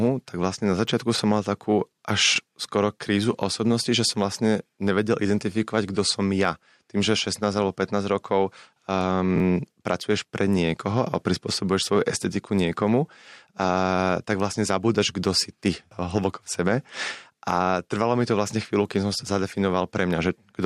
nohu, tak vlastne na začiatku som mal takú až skoro krízu osobnosti, že som vlastne nevedel identifikovať, kto som ja tým, že 16 alebo 15 rokov um, pracuješ pre niekoho a prispôsobuješ svoju estetiku niekomu, a, tak vlastne zabúdaš, kto si ty e, hlboko v sebe. A trvalo mi to vlastne chvíľu, keď som sa zadefinoval pre mňa, že kto